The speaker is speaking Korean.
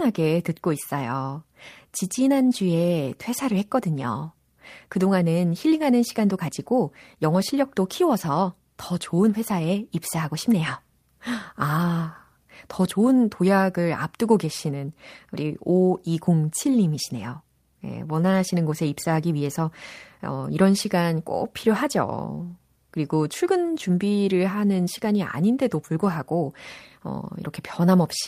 편안하게 듣고 있어요. 지지난주에 퇴사를 했거든요. 그동안은 힐링하는 시간도 가지고 영어 실력도 키워서 더 좋은 회사에 입사하고 싶네요. 아, 더 좋은 도약을 앞두고 계시는 우리 5207님이시네요. 예, 원하시는 곳에 입사하기 위해서 어, 이런 시간 꼭 필요하죠. 그리고 출근 준비를 하는 시간이 아닌데도 불구하고, 어, 이렇게 변함없이